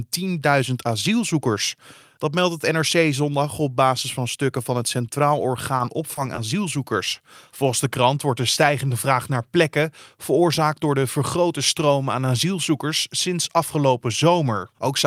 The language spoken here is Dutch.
10.000 asielzoekers. Dat meldt het NRC zondag op basis van stukken van het Centraal Orgaan Opvang Asielzoekers. Volgens de krant wordt de stijgende vraag naar plekken veroorzaakt door de vergrote stroom aan asielzoekers sinds afgelopen zomer. Ook zou